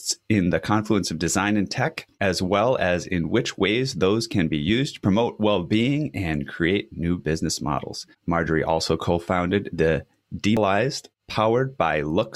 in the confluence of design and tech, as well as in which ways those can be used to promote well being and create new business models. Marjorie also co founded the Dematerialized, powered by LUKSO,